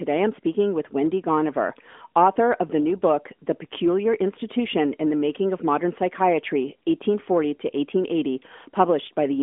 today I'm speaking with Wendy Gonaver, author of the new book, The Peculiar Institution and in the Making of Modern Psychiatry, 1840 to 1880, published by the